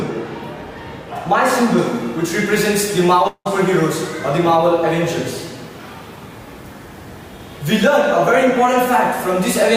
my symbol which represents the Marvel superheroes or the Marvel Avengers. We learn a very important fact from these Avengers